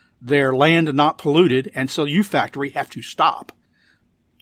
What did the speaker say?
their land not polluted, and so you factory have to stop,